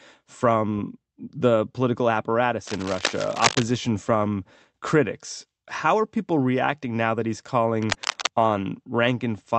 from the political apparatus in Russia, opposition from critics. How are people reacting now that he's calling on rank and